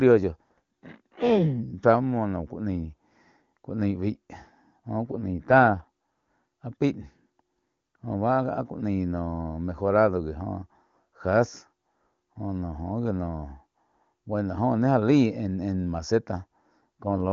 criollo záh noh ku nai, ku nai bái joh ku nai táh áh paí joh bá áh ku naí noh mejorado gi oh haz jó no óh gi noh bueno joh nái já laí en-en maseta kó ló